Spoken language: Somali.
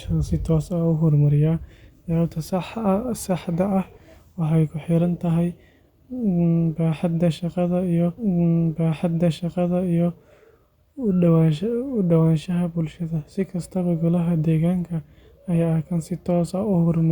bulshada si toos ah u horumariya, jawaabta saxda ah waxay ku xirantahay baaxadda shaqada iyo u dhowaanshaha bulshada. Si kastaba, golaha deegaanka ayaa ah kan si toos ah u